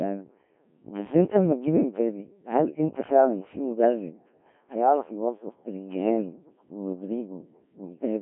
العالم بس انت اما تجيب امبابي هل انت فعلا في مدرب هيعرف يوظف بلينجهام ورودريجو ومبابي